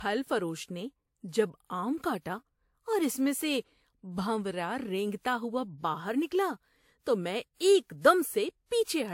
پھل فروش نے جب آم کاٹا اور اس میں سے بھونرا رینگتا ہوا باہر نکلا تو میں ایک دم سے پیچھے